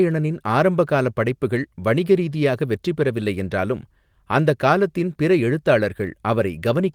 நாராயணனின் ஆரம்பகால படைப்புகள் வணிக ரீதியாக வெற்றிபெறவில்லை என்றாலும், அந்த காலத்தின் பிற எழுத்தாளர்கள் அவரை கவனிக்கத்